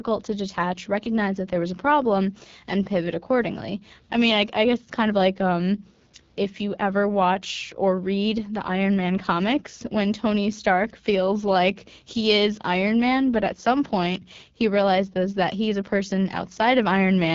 difficult to detach, recognize that there was a problem, and pivot accordingly. I mean, I, I guess it's kind of like um, if you ever watch or read the Iron Man comics, when Tony Stark feels like he is Iron Man, but at some point he realizes that he's a person outside of Iron